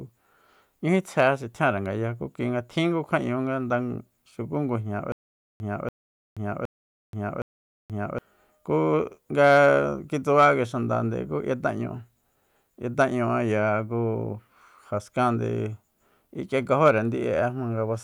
ku jñúji tsje xi tjiánre ngaya ku kui nga tjin ngu kjua´ñu nga xuku ngujña ku nga kitsuba kui xandande ku yet'a'ñu'a yeta'ñu'a ku jaskande kik'ekajóre ndi'i'e jmanga